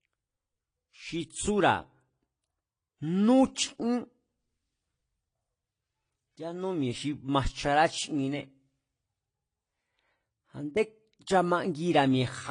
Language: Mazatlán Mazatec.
xi tsúra̱ ñú chín, yanú mi̱e̱ xi majchará nú chinné, a̱ndé nchamangira̱ mi̱e̱